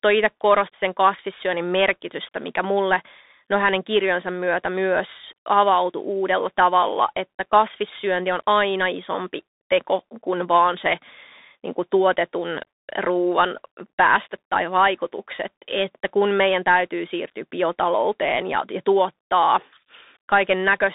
itse korosti sen kasvissyönnin merkitystä, mikä mulle – No hänen kirjansa myötä myös avautui uudella tavalla, että kasvissyönti on aina isompi teko kuin vaan se niin kuin tuotetun ruuan päästöt tai vaikutukset, että kun meidän täytyy siirtyä biotalouteen ja, ja tuottaa kaiken näköistä